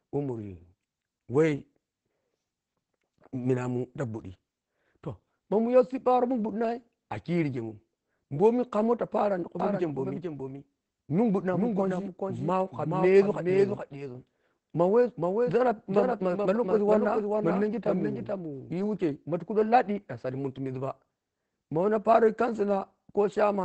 wamuri wah minamun ta gbwadhi toh mamun yho paro sibba mungbwandhina a khirigemun bomi kham wata parani ti khunphebe munkhe bome mun ghdhira mun kwanchi mau kha meʒum khadhiyhesun ma wah zaraf ma ma ma lokachi wanna mamikhe ta munyi wikhe mafi khudho muniti misba ma wanna pari coucila ko chairman